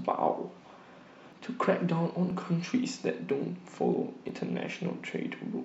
vow to crack down on countries that don't follow International trade